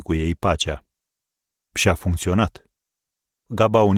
cu ei pacea. Și a funcționat gabaoniții